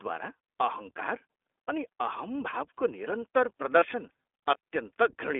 अहङ्कार अनि अहम्भावको निरन्तर प्रदर्शन अत्यन्त घृणित